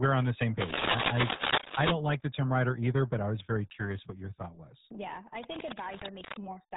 we're on the same page. I, I, I don't like the term writer either, but I was very curious what your thought was. Yeah, I think advisor makes more